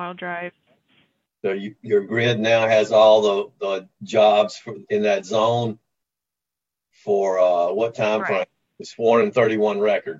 Wild Drive. So you, your grid now has all the, the jobs for, in that zone for, uh, what time frame? Right. It's four hundred and thirty-one records,